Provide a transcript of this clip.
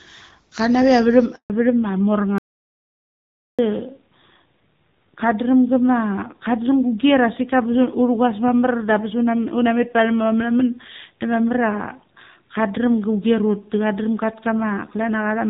Kanave chia avechem ma mor ngam ka derem kama chuger utu gas mamar. Dak angebes. Una met pathem ava mathaman de mamar chia cha derem chuger ut. Da cha drem chatet kama klan ia